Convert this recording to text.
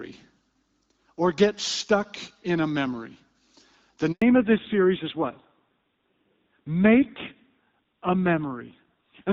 or Get Stuck in a Memory. The name of this series is what? Make a Memory. And